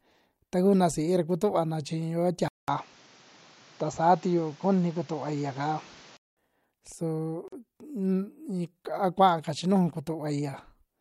taku na sií ra kutuvana chiñu'yo tiaja ta saa tu yu'u kuni kutuvaia'ka su unk ink a kua'a ka chi nuju kutuvaia